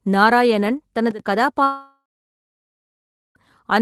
நாராயணன் தனது கதாபாத்திரங்களின்